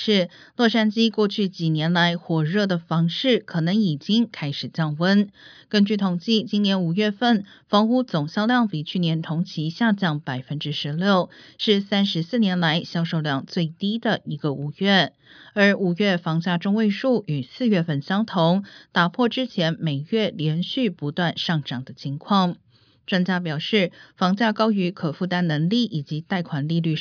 示，洛杉矶过去几年来火热的房市可能已经开始降温。根据统计，今年五月份房屋总销量比去年同期下降百分之十六，是三十四年来销售量最低的一个五月。而五月房价中位数与四月份相同，打破之前每月连续不断上涨的情况。专家表示，房价高于可负担能力以及贷款利率